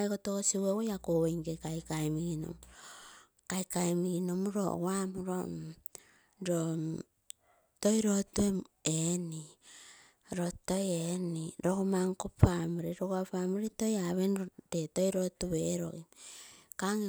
maigo tokosigu egu iaa kugui nke kaikai miginomuro egu amuroo loo toi lotue eenim, lotu toi enii rogoa nko family. Rogoa family toi apem nere toi lotu enim kamo